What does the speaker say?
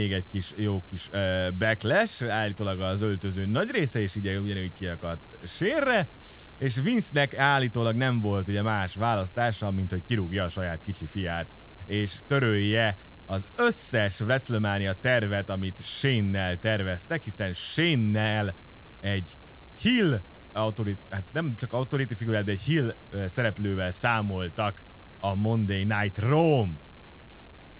egy kis jó kis backlash, állítólag az öltöző nagy része is ugye ugyanúgy kiakadt sérre, és Vince-nek állítólag nem volt ugye más választása, mint hogy kirúgja a saját kicsi fiát, és törölje az összes WrestleMania tervet, amit shane terveztek, hiszen shane egy Hill autority, hát nem csak autority figurát, de egy Hill szereplővel számoltak a Monday Night Rome